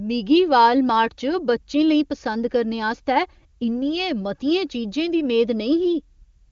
मिगी वालमार्ट च बच्चें लेई पसंद करने आस्तै इन्नियें मतियें चीजें दी मेद नेईं ही।